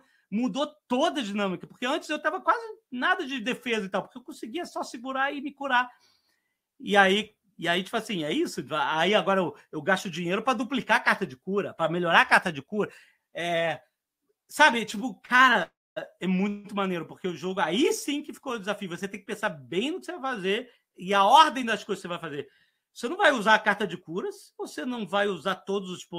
mudou toda a dinâmica, porque antes eu tava quase nada de defesa e tal, porque eu conseguia só segurar e me curar. E aí, e aí tipo assim, é isso. Tipo, aí agora eu, eu gasto dinheiro para duplicar a carta de cura, para melhorar a carta de cura. É, sabe, tipo, cara, é muito maneiro, porque o jogo aí sim que ficou o desafio. Você tem que pensar bem no que você vai fazer e a ordem das coisas que você vai fazer. Você não vai usar a carta de curas, você não vai usar todos os